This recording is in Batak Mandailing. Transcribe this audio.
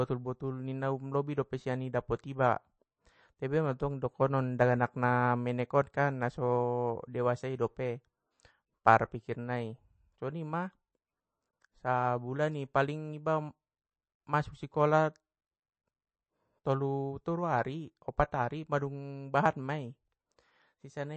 botul botul ninna um lobi dope sian i dapot iba, tai bia mantong dokonon daganak namenek on kan! Naso dewasai dope parpikirnai, sonima! Sabulan i paling iba, masuk sikola tolu- tolu ari opat ari madung bahat mai, sisa nai